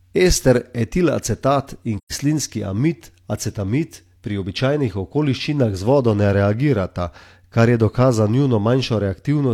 Ester etilacetat in kislinski amid acetamid pri običajnih okoliščinah z vodo ne reagirata, kar je dokaz za njuno manjšo reaktivnost